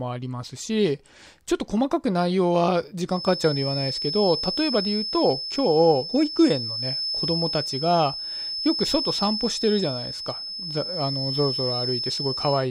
もありますし、ちょっと細かく内容は時間かかっちゃうんで言わないですけど、例えばで言うと、今日、保育園のね、子供たちが、よく外散歩してるじゃないですか。あの、ぞろぞろ歩いて、すごい可愛